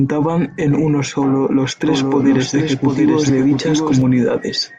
juntaban en uno sólo los tres poderes ejecutivos de dichas comunidades.